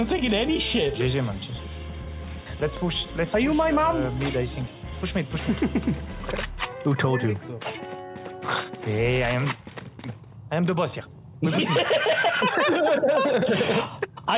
taking any shit. GG, man. GG. Let's push. Let's. Are push, you my mom? Uh, me, I think. Push me. Push me. Who told you? hey, I am I am the boss here. I,